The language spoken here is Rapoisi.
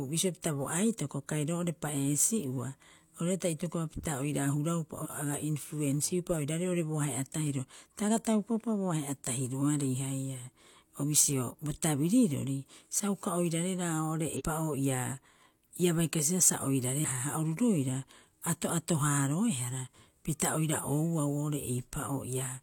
bisio pita bo aitoko, kai roo'ore pa'eesii'ua oru roira ta itokopapita aga inpruesiupa oiraarei oo'ore bo ahe'a tahiro. Ta aga taupaupa bo ahe'a tahiroau hrei haia. o bisio, bo tabirirori sa uka oirareraa oo'ore eipa'oo ia- ia baikasibaa sa oirareraha ha oru roira ato'ato- hararoehara pita oira ouau oo'ore eipa'oo ia